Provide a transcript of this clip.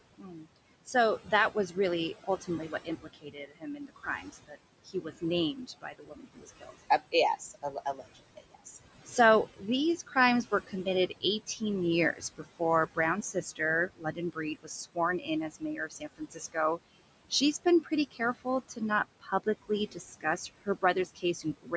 Mm. So that was really ultimately what implicated him in the crimes that he was named by the woman who was killed. Uh, yes, al- allegedly, yes. So these crimes were committed 18 years before Brown's sister, London Breed, was sworn in as mayor of San Francisco. She's been pretty careful to not publicly discuss her brother's case in great